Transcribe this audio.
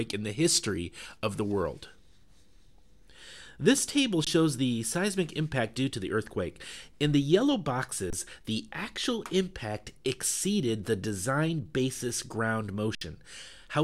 in the history of the world. This table shows the seismic impact due to the earthquake. In the yellow boxes, the actual impact exceeded the design basis ground motion.